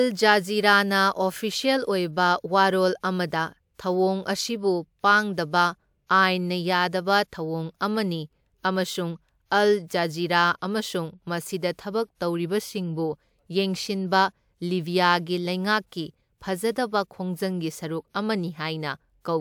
ꯖꯖꯤꯔꯥꯅ official ꯑꯣꯏꯕ ꯋꯥꯔꯣꯜ ꯑꯃꯗ ꯊꯧꯑꯣꯡ ꯑꯁꯤꯕꯨ ꯄꯥꯡꯗꯕ ꯑꯥꯢꯟꯅ ꯌꯥꯗꯕ ꯊꯧꯑꯣꯡ ꯑꯃꯅꯤ ꯑꯃꯁꯨꯡ ꯑꯜ ꯖꯖꯤꯔꯥ ꯑꯃꯁꯨꯡ ꯃꯁꯤꯗ ꯊꯕꯛ ꯇꯧꯔꯤꯕꯁꯤꯡꯕꯨ ꯌꯦꯡꯁꯤꯟꯕ ꯂꯤꯕ꯭ꯌꯥꯒꯤ ꯂꯩꯉꯥꯛꯀꯤ ꯐꯖꯗꯕ ꯈꯣꯡꯖꯪꯒꯤ ꯁꯔꯨꯛ ꯑꯃꯅꯤ ꯍꯥꯢꯅ